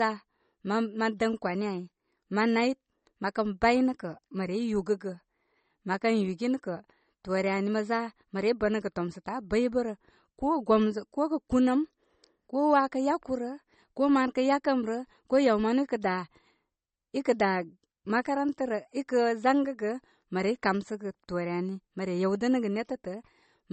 za mə. dəŋ kwani ai, ma nay, mə kən bay nə' kə' mə rey yūgəgə, mə kən yugi nə' kə', toore ani mə za mə rey bə nə gə tomsətə' abəybəbərə, ko kə gomzwak ko kə kunəm, ko waa kə yakurəə, ko man kə yakəm rə, ko yaw manu i kə' daa i kə' daa, makaranta rə, i kə zangəgə, mə rey kamsəgə toore ani. Mə re yewdənəgə netətə,